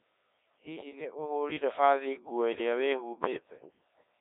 Hihi nĩ ũhurire fathi nguo iria wĩhũmbĩte?